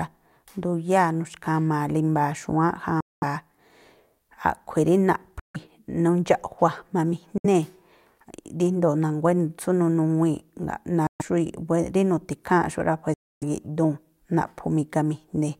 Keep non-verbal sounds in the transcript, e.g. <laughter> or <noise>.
rá, nduyáa̱ nuxkhama̱a̱le i̱mba̱a̱ xúwáánꞌ jamba̱a, a̱ꞌkhui̱ rí naꞌphi, nundxa̱ꞌjua̱jma̱mijnée̱ ríndo̱o na̱nguá tsú nu̱nuwii̱nꞌ <unintelligible> rí nu̱tha̱ ikháa̱nꞌxu̱ rá, pues nagi̱ꞌduu̱n, naꞌphu̱mi̱ga̱mijne̱